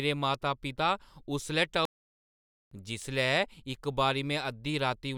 माता-पिता उसलै टऊ जिसलै इक बारी में अद्धी राती